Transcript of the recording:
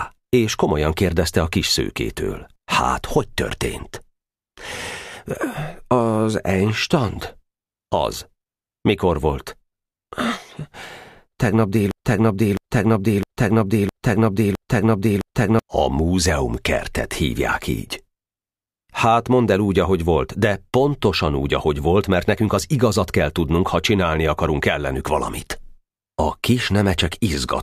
és komolyan kérdezte a kis szőkétől. Hát, hogy történt? Az Einstand? Az. Mikor volt? Tegnap délután. A kertet hívják így. Hát mondd el úgy, ahogy volt, de pontosan úgy, ahogy volt, mert nekünk az igazat kell tudnunk, ha csinálni akarunk ellenük valamit. A kis nemecsek izgatott